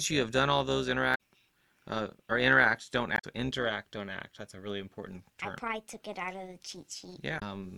you have done all those interact uh, or interact, don't So interact, don't act. That's a really important term. I probably took it out of the cheat sheet. Yeah. Um,